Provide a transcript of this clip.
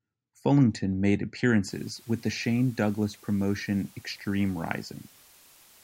Fullington made appearances with the Shane Douglas promotion Extreme Rising.